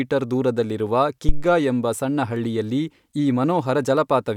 ದೂರದಲ್ಲಿರುವ ಕಿಗ್ಗಾ, ಎಂಬ ಸಣ್ಣ ಹಳ್ಳಿಯಲ್ಲಿ ಈ ಮನೋಹರ ಜಲಪಾತವಿದೆ.